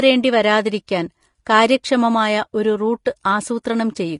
വരാതിരിക്കാൻ കാര്യക്ഷമമായ ഒരു റൂട്ട് ആസൂത്രണം ചെയ്യുക.